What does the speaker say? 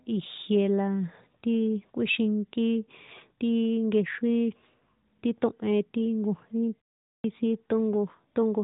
ijie la ti kꞌuixinki ti nkexri ti tohen ti nkojín sin tonko